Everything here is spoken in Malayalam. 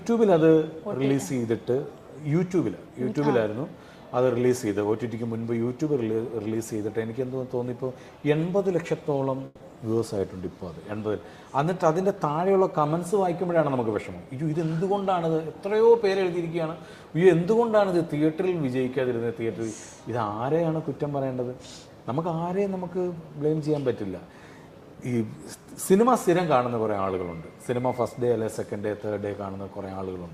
യൂട്യൂബിൽ അത് റിലീസ് ചെയ്തിട്ട് യൂട്യൂബിൽ യൂട്യൂബിലായിരുന്നു അത് റിലീസ് ചെയ്ത് ഒ ടി ടിക്ക് മുൻപ് യൂട്യൂബ് റിലീസ് ചെയ്തിട്ട് എനിക്ക് എന്തോ തോന്നി ഇപ്പോൾ എൺപത് ലക്ഷത്തോളം വ്യൂവേഴ്സ് ആയിട്ടുണ്ട് ഇപ്പോൾ അത് എൺപത് എന്നിട്ട് അതിൻ്റെ താഴെയുള്ള കമൻസ് വായിക്കുമ്പോഴാണ് നമുക്ക് വിഷമം അയ്യോ ഇത് എത്രയോ പേര് എഴുതിയിരിക്കുകയാണ് അയ്യോ ഇത് തിയേറ്ററിൽ വിജയിക്കാതിരുന്നത് തിയേറ്ററിൽ ഇത് ആരെയാണ് കുറ്റം പറയേണ്ടത് നമുക്ക് ആരെയും നമുക്ക് ബ്ലെയിം ചെയ്യാൻ പറ്റില്ല ഈ സിനിമ സ്ഥിരം കാണുന്ന കുറേ ആളുകളുണ്ട് സിനിമ ഫസ്റ്റ് ഡേ അല്ലെ സെക്കൻഡ് ഡേ തേർഡ് ഡേ കാണുന്ന കുറേ ആളുകളുണ്ട്